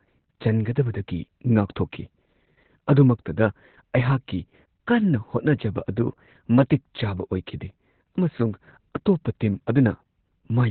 ꯆꯟꯒꯗꯕꯗꯒꯤ ꯉꯥꯛꯊꯣꯛꯈꯤ ꯑꯗꯨꯃꯛꯇꯗ, ꯑꯩꯍꯥꯛꯀꯤ ꯀꯟꯅ ꯍꯣꯠꯅꯖꯕ ꯑꯗꯨ ꯃꯇꯤꯛ ꯆꯥꯕ ꯑꯣꯏꯈꯤꯗꯦ ꯑꯃꯁꯨꯡ ꯑꯇꯣꯞꯄ ꯇꯤꯝ ꯑꯗꯨꯅ